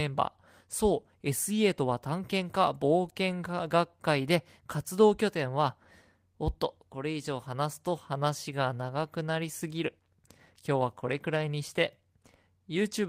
ンバー、そう SEA とは探検家冒険家学会で活動拠点は、おっと、これ以上話すと話が長くなりすぎる。今日はこれくらいにして、YouTube